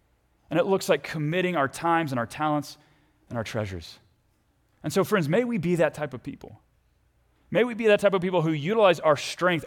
And it looks like committing our times and our talents and our treasures. And so, friends, may we be that type of people. May we be that type of people who utilize our strength,